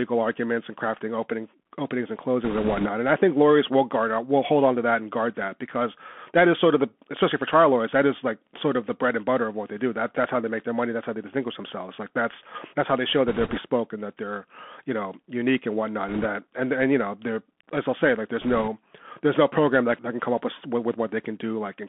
legal arguments and crafting opening openings and closings and whatnot. And I think lawyers will guard out, will hold on to that and guard that because that is sort of the, especially for trial lawyers, that is like sort of the bread and butter of what they do. That that's how they make their money. That's how they distinguish themselves. Like that's that's how they show that they're bespoke and that they're you know unique and whatnot. And that and and you know they're as I'll say like there's no there's no program that, that can come up with, with what they can do like in